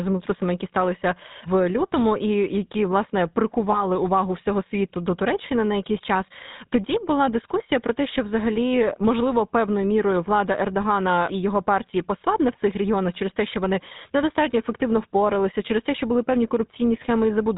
землетрусами, які сталися в лютому, і які власне прикували увагу всього світу до Туреччини на якийсь час. Тоді була дискусія про те, що взагалі можливо певною мірою влада Ердогана і його партії послабне в цих регіонах через те, що вони недостатньо ефективно впоралися, через те, що були певні корупційні схеми із